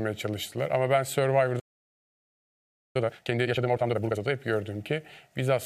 çalıştılar. Ama ben Survivor'da da kendi yaşadığım ortamda da Burgaz'da da hep gördüm ki biz